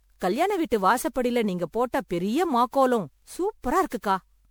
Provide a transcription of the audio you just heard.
கல்யாண வீட்டு வாசப்படில, நீங்க போட்ட பெரிய மாக்கோலம் சூப்பரா இருக்குக்கா...